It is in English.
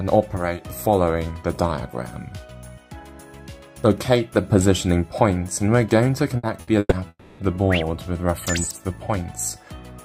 and operate following the diagram. Locate the positioning points and we're going to connect the adapter the board with reference to the points.